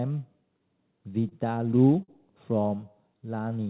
Lamb Vindaloo from Lainey